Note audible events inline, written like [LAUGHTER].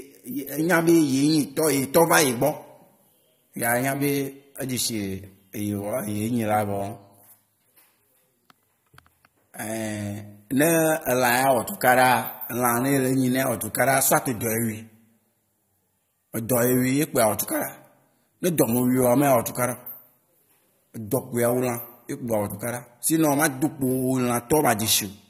[HESITATION] enyã be eyee nyi tɔ. Yetɔ va ye gbɔ. Ye anya be edze si ye enyĩ la vɔ. [HESITATION] ne elã awɔ tukaɖa a, elã ne ele enyĩ, ne awɔ tukaɖa a, soit dɔ ye wui. Edɔ ye wui, ye kpoe woa wò tukaɖa. Ne edɔ me wui owa, me awɔ tukaɖa o. Edɔ kpoe awu lã ye kpo ba wɔ tukaɖa. Sinon ma ado kpo ewo lã tɔ ma dze sio.